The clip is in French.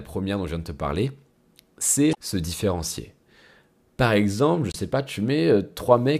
première dont je viens de te parler, c'est se différencier. Par exemple, je sais pas, tu mets euh, trois mecs